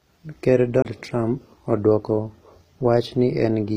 Ker Trump oduogo wacho ni en gi